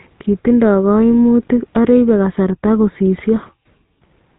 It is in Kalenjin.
Kitindo kaimuutik , ara ibe kasarta kosisyoo